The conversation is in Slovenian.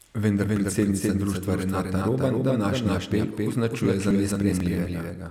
Vendar predsednica društva Renata Roban današnji apel označuje za nesprejemljivega.